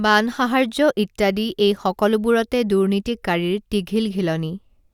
বান সাহাৰ্য ইত্যাদি এই সকলোবোৰতে দুৰ্নীতিকাৰীৰ টিঘিলঘিলনি